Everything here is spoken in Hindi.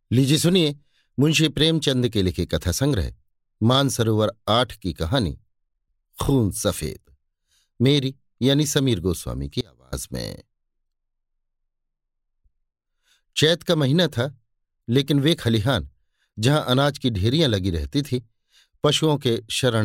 लीजिए सुनिए मुंशी प्रेमचंद के लिखे कथा संग्रह मानसरोवर आठ की कहानी खून सफेद मेरी यानी समीर गोस्वामी की आवाज में चैत का महीना था लेकिन वे खलिहान जहां अनाज की ढेरियां लगी रहती थी पशुओं के शरण